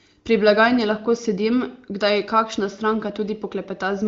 Pri blagajni lahko sedim, kdaj kakšna stranka tudi poklepeta z